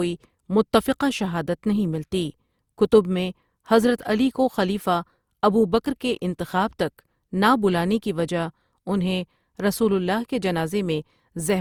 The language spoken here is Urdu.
کوئی متفقہ شہادت نہیں ملتی کتب میں حضرت علی کو خلیفہ ابوبکر کے انتخاب تک نا بلانے کی وجہ انہیں رسول اللہ کے جنازے میں